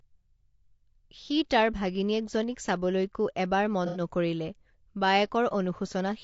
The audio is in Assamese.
সি তাৰ ভাগিনীয়েকজনীক চাবলৈকো এবাৰ মন নকৰিলে বায়েকৰ অনুশোচনা